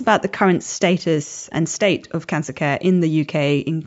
about the current status and state of cancer care in the UK,